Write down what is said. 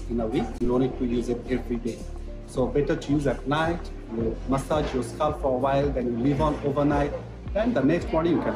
in a week. don't need to use it every day. So better to use at night, you massage your scalp for a while, then you leave on overnight. Then the next morning you can